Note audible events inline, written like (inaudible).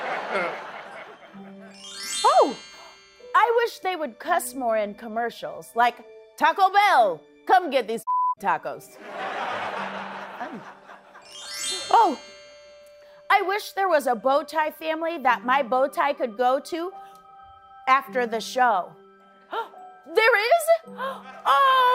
oh! I wish they would cuss more in commercials, like Taco Bell, come get these (laughs) tacos. oh! I wish there was a bow tie family that my bow tie could go to after the mm. show. (gasps) there is? (gasps) Oh,